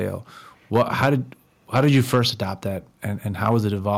sale, what, how did how did you first adopt that, and, and how has it evolved